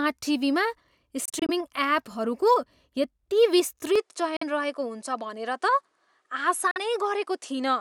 टिभीमा स्ट्रिमिङ एपहरूको यति विस्तृत चयन रहेको हुन्छ भनेर त आशा नै गरेको थिइनँ।